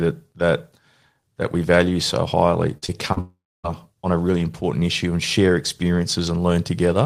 that that that we value so highly to come on a really important issue and share experiences and learn together